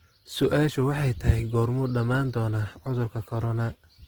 su'aashu waxay tahay goormuu dhamaan doonaa cudurkan corona?